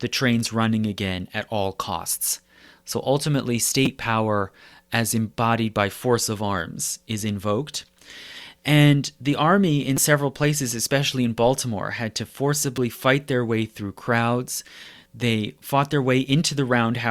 the trains running again at all costs. So ultimately, state power, as embodied by force of arms, is invoked. And the army, in several places, especially in Baltimore, had to forcibly fight their way through crowds they fought their way into the roundhouse